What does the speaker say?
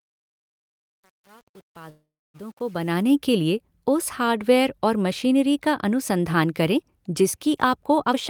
अपने त्वचा रख, रखाव उत्पादों को बनाने के लिए उस हार्डवेयर और मशीनरी का अनुसंधान करें जिसकी आपको आवश्यकता